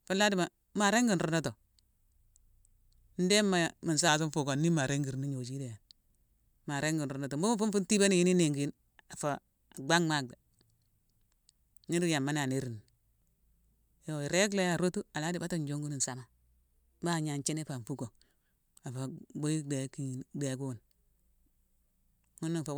mula dimo man ringi nrundutu; ndéne-ma-mu nsasi nfuukane ni ma ringi rini ignoju idéne. Ma ringi nrundutu. Mbughune fun fune tibani yuni iningi yune afa a banghma maack dhé. Nudu yama na nérine ni. Iyo, irége layi, arotu, adi baté njongune nsama. Bao agna nthini fa fuckon. Affa buiyi dhé kiighine, dhé gune. Ghuna nfé